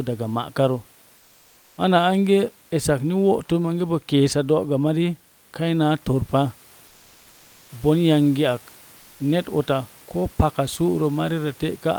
daga ma'karə ama ange esak ni wo'to monge bo keesa do'gamari ina torpa bon yangi ak net uta ko pakasu'ra marirə te'ka